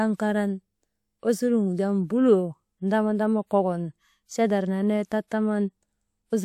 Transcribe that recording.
taŋ karan, usurun wujaa mbuloo ndama, ndama kokon, chadar nenee tettaman, osur